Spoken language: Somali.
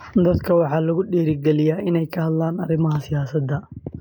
Dadka waxaa lagu dhiirigelinayaa inay ka hadlaan arrimaha siyaasadda.